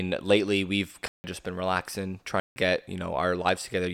lately we've kind of just been relaxing, trying get you know our lives together.